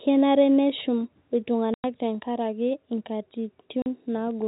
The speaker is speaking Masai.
kenare neshum iltung'anak tenkaraki inkatitiun naagoli